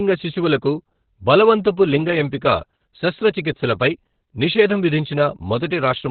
శిశువులకు బలవంతపు లింగ ఎంపిక శస్త్రచికిత్సలపై నిషేధం విధించిన మొదటి రాష్ట్రం